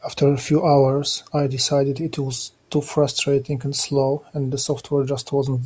After a few hours I decided it was too frustrating and slow, and the software just wasn't